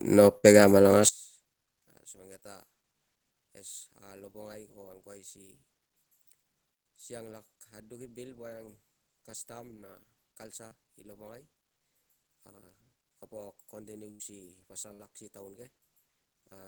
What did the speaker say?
pege amalangas, asunge ta as lavongoi ko akuai si siang lak aduk i bil voiang custom na culture i lovongoi kapo continue si pasal iak si taun ke ari vap